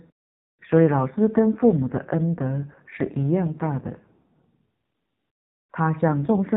所以老师跟父母的恩德是一样大的。他向众生